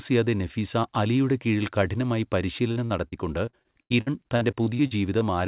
താമസിയാതെ നഫീസ അലിയുടെ കീഴിൽ കഠിനമായി പരിശീലനം നടത്തികൊണ്ട് കിരൺ തൻ്റെ പുതിയ ജീവിതം